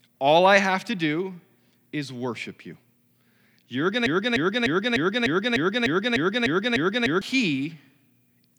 All I have to do is worship you. You're going to key